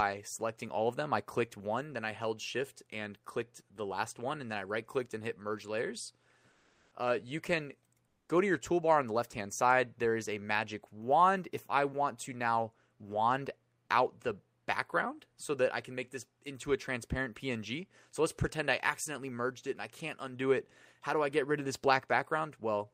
by selecting all of them, I clicked one, then I held shift and clicked the last one, and then I right clicked and hit merge layers. Uh, you can go to your toolbar on the left hand side. There is a magic wand. If I want to now wand out the background so that I can make this into a transparent PNG. So let's pretend I accidentally merged it and I can't undo it. How do I get rid of this black background? Well,